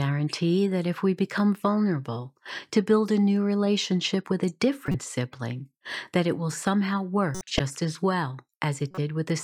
guarantee that if we become vulnerable to build a new relationship with a different sibling, that it will somehow work just as well as it did with the